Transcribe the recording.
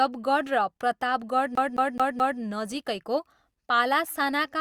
अजबगढ र प्रतापगढ नजिकैको पलासानाका